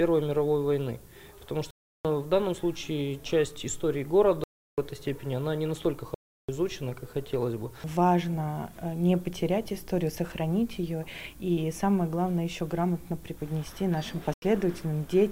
Первой мировой войны потому что в данном случае часть истории города этой степени, она не настолько изучена, как хотелось бы. Важно э, не потерять историю, сохранить ее и самое главное еще грамотно преподнести нашим последовательным детям,